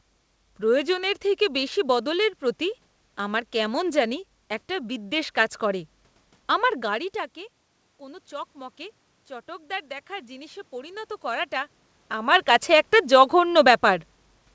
প্রয়োজনের থেকে বেশি বদলের প্রতি আমার কেমন জানি একটা বিদ্বেষ কাজ করে। আমার গাড়িটাকে কোনও চকমকে, চটকদার দেখার জিনিসে পরিণত করাটা আমার কাছে একটা জঘন্য ব্যাপার।